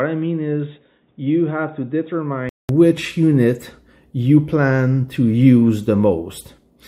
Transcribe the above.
I mean is you have to determine which unit you plan to use the most.